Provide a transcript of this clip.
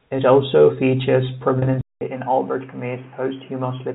It also features prominently in Albert Camus' posthumously